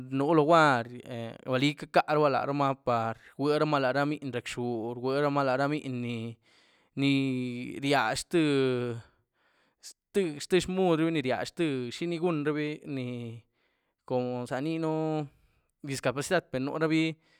në luguary belí ca´carubaa lahrumaa par rweramaa la ra mniny ni rac´xuu, rweramaa la ra mniny ni-ni ryazh ztïé ztïé-ztïé zhmuudrubí, ni ryazh ztíe ni gunrubí, ni cun za inyën zá discapacidad per nurabí